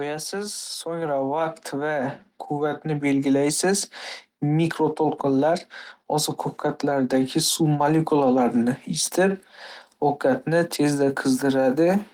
qo'yasiz, so'ngra vaqt va quvvatni belgilaysiz. Mikroto'lqinlar oziq-ovqatdagi suv molekulalarini isitib, ovqatni tezda qizdiradi